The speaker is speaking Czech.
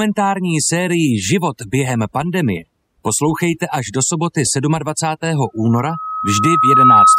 Dokumentární sérii Život během pandemie poslouchejte až do soboty 27. února vždy v 11